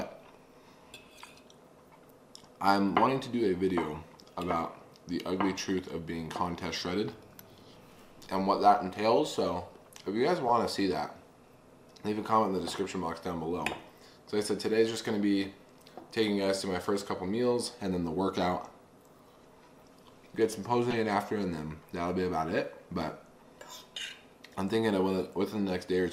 I'm wanting to do a video about the ugly truth of being contest shredded and what that entails. So if you guys want to see that, leave a comment in the description box down below. So like I said, today's just going to be taking you guys to my first couple meals and then the workout get some posing in after, and then that'll be about it. But I'm thinking that within the next day or